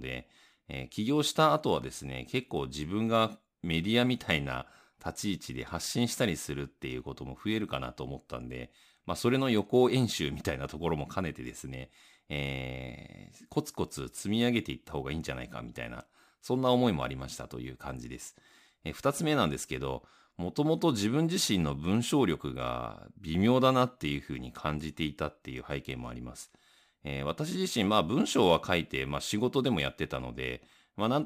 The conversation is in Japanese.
で、え起業した後はですね、結構自分がメディアみたいな立ち位置で発信したりするっていうことも増えるかなと思ったんで、まあ、それの予行演習みたいなところも兼ねてですね、えー、コツコツ積み上げていった方がいいんじゃないかみたいな、そんな思いもありましたという感じです。えー、二つ目なんですけど、もともと自分自身の文章力が微妙だなっていうふうに感じていたっていう背景もあります。えー、私自身、まあ文章は書いて、まあ仕事でもやってたので、まあなん